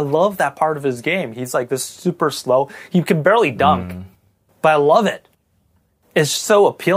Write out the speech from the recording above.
love that part of his game. He's like this super slow. He can barely dunk, mm. but I love it. It's so appealing